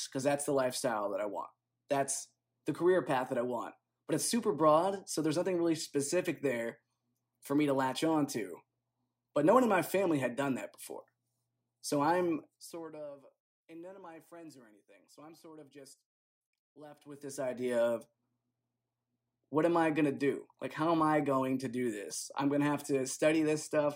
because that's the lifestyle that I want. That's the career path that I want. But it's super broad, so there's nothing really specific there for me to latch on to. But no one in my family had done that before. So I'm sort of, and none of my friends or anything. So I'm sort of just left with this idea of what am I going to do? Like, how am I going to do this? I'm going to have to study this stuff.